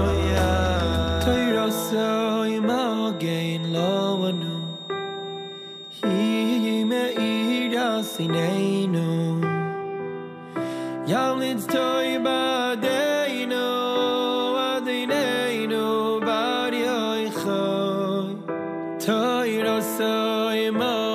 again lo anu He me ira sineinu Yam lids toy ba deinu Adineinu bari oi choy Toy rosoi mo